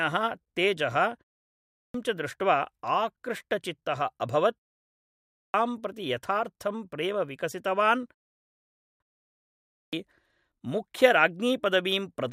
तेजः, च दृष्ट्वा आकृष्टचित्तः अभवत्, तां प्रति यथार्थं प्रेम विकसितवान् मुख्यराज्ञीपदवीं